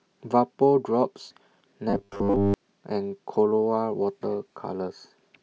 Vapodrops Nepro and Colora Water Colours